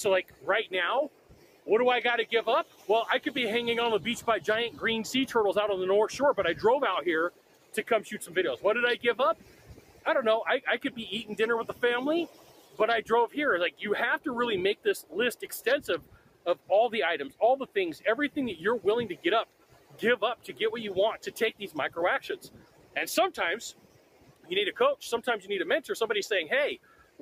so like right now, what do I got to give up? Well, I could be hanging on the beach by giant green sea turtles out on the North Shore, but I drove out here to come shoot some videos. What did I give up? I don't know. I, I could be eating dinner with the family. But I drove here. Like you have to really make this list extensive of all the items, all the things, everything that you're willing to get up, give up to get what you want to take these micro actions. And sometimes you need a coach, sometimes you need a mentor, somebody saying, hey, what's